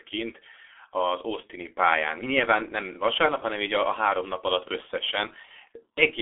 kint az Austini pályán. Nyilván nem vasárnap, hanem így a, a három nap alatt összesen